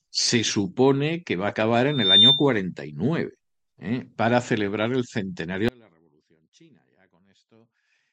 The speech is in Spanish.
se supone que va a acabar en el año 49. ¿eh? para celebrar el centenario